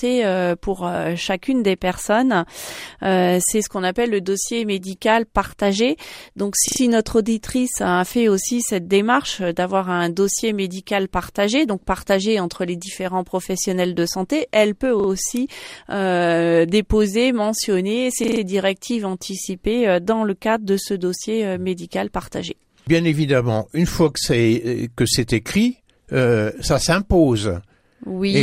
pour chacune des personnes. C'est ce qu'on appelle le dossier médical partagé. Donc si notre auditrice a fait aussi cette démarche d'avoir un dossier médical partagé, donc partagé entre les différents professionnels, de santé, elle peut aussi euh, déposer, mentionner ces directives anticipées euh, dans le cadre de ce dossier euh, médical partagé. Bien évidemment, une fois que c'est écrit, ça s'impose.